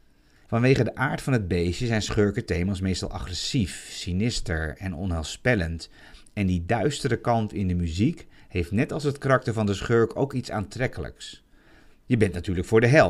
Vanwege de aard van het beestje zijn schurkenthema's meestal agressief, sinister en onheilspellend. En die duistere kant in de muziek heeft net als het karakter van de schurk ook iets aantrekkelijks. Je bent natuurlijk voor de held,